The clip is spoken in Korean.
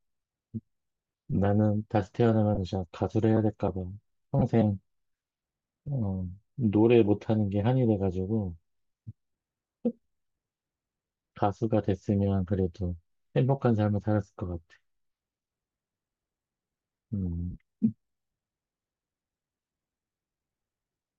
나는 다시 태어나면 그냥 가수를 해야 될까 봐. 평생, 어, 노래 못하는 게 한이 돼가지고, 가수가 됐으면 그래도 행복한 삶을 살았을 것 같아. 음.